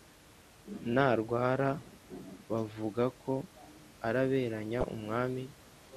Ntarwarabavugako araberanya umwami